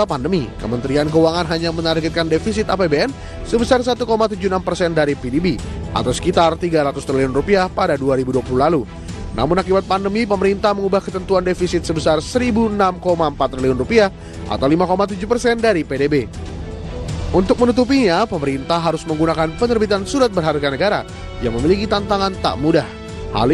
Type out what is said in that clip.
pandemi, Kementerian Keuangan hanya menargetkan defisit APBN sebesar 1,76 persen dari PDB atau sekitar 300 triliun rupiah pada 2020 lalu. Namun akibat pandemi, pemerintah mengubah ketentuan defisit sebesar 1.006,4 triliun rupiah atau 5,7 persen dari PDB. Untuk menutupinya, pemerintah harus menggunakan penerbitan surat berharga negara yang memiliki tantangan tak mudah. Hal